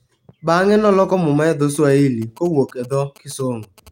Bang'e, noloko Muma e dho Swahili kowuok e dho Kisungu.